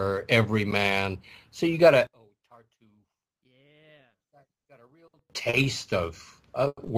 Everyman. So you got a oh Tartuffe. Yeah, you got a real taste of uh,